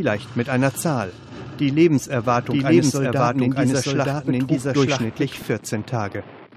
Vielleicht mit einer Zahl. Die Lebenserwartung eines Soldaten in dieser Schlacht betrug durchschnittlich 14 Tage.